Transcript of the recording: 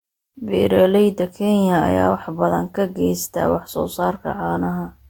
Beeraleyda Kenya ayaa wax badan ka geysta wax soo saarka caanaha.